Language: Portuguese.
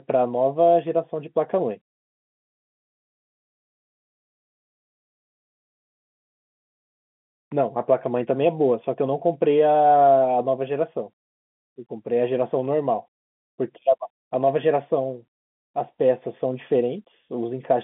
para nova geração de placa-mãe. Não, a placa-mãe também é boa, só que eu não comprei a, a nova geração. Eu comprei a geração normal. Porque a, a nova geração, as peças são diferentes, os encaixes